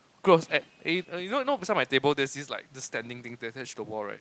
gross eh you know you know beside my table there's this like this standing thing that's attached to the wall right